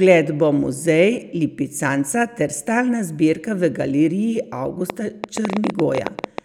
ogled bo muzej lipicanca ter stalna zbirka v galeriji Avgusta Črnigoja.